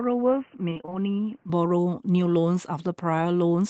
borrowers may only borrow new loans after prior loans